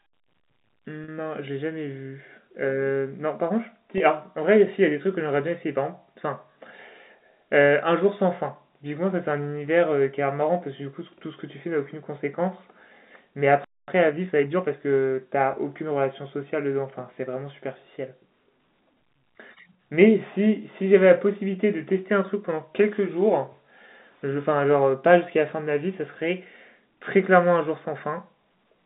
Non, j'ai jamais vu. Heu, non, par contre, je si, alors, en vrai, si, il y a des trucs que j'aimerais bien essayer. Par exemple, enfin, Euh, un jour sans fin. Typiquement, ça c'est un univers euh, qui est marrant parce que du coup, tout ce que tu fais n'a aucune conséquence. Mais après, à vivre, ça va être dur parce que t'as aucune relation sociale dedans. Enfin, c'est vraiment superficiel. Mais si, si j'avais la possibilité de tester un truc pendant quelques jours, je, enfin, genre euh, pas jusqu'à la fin de ma vie, ça serait très clairement un jour sans fin,